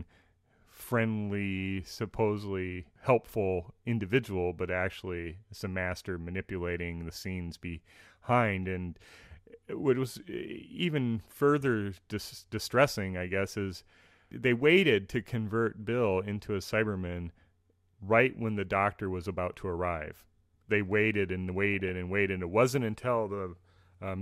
friendly, supposedly helpful individual, but actually it's a master manipulating the scenes behind. And what was even further dis- distressing, I guess, is they waited to convert Bill into a Cyberman right when the doctor was about to arrive. They waited and waited and waited. It wasn't until the uh,